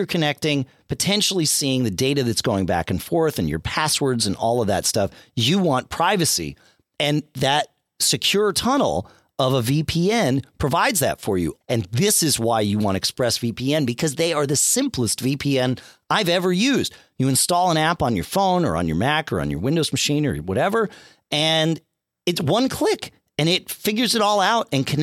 connecting, potentially seeing the data that's going back and forth and your passwords and all of that stuff. You want privacy. And that secure tunnel of a VPN provides that for you. And this is why you want ExpressVPN because they are the simplest VPN I've ever used. You install an app on your phone or on your Mac or on your Windows machine or whatever, and it's one click and it figures it all out and